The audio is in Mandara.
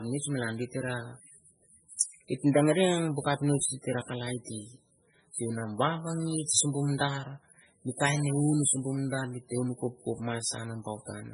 capnist malan, giterah dangeh rah buh capnist hoteh kalai teh. Sim bu wah wah gist, simba mandarr, mi taim neh uhn sum bu mandarr giteh uhn mi kopkop massah nambaut dih